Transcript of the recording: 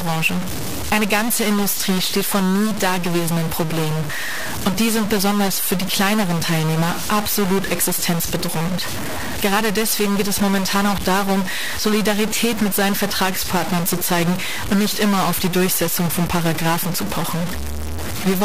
Messebranche. Eine ganze Industrie steht vor nie dagewesenen Problemen. Und die sind besonders für die kleineren Teilnehmer absolut existenzbedrohend. Gerade deswegen geht es momentan auch darum, Solidarität mit seinen Vertragspartnern zu zeigen und nicht immer auf die Durchsetzung von Paragraphen zu pochen. Wir